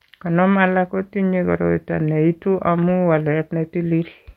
Konom alak ko tinye koroito ne itu amu walet ne tilil.